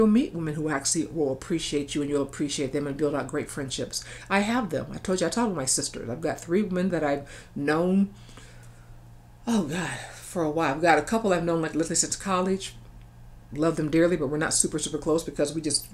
meet women who actually will appreciate you and you'll appreciate them and build out great friendships. I have them. I told you, I talked to my sisters. I've got three women that I've known, oh God, for a while. I've got a couple I've known like literally since college. Love them dearly, but we're not super, super close because we just,